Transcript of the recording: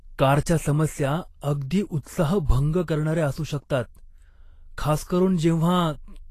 कारच्या समस्या अगदी उत्साहभंग करणाऱ्या असू शकतात, खास करून जेव्हा